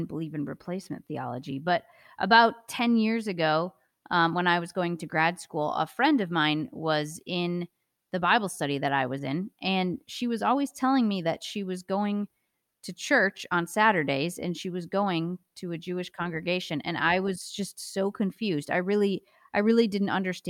believe in replacement theology. But about 10 years ago, um, when I was going to grad school, a friend of mine was in the Bible study that I was in, and she was always telling me that she was going to church on Saturdays and she was going to a Jewish congregation and I was just so confused. I really I really didn't understand.